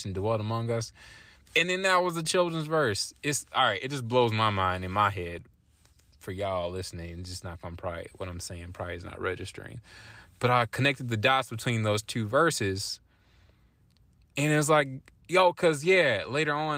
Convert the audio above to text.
and dwelt among us? And then that was the children's verse. It's all right. It just blows my mind in my head. For y'all listening, just not going pride. probably what I'm saying probably is not registering. But I connected the dots between those two verses, and it's like yo, cause yeah, later on